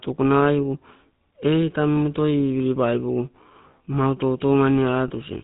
auku ee itamino toi ipiri paipugu mau toutou mani atusi,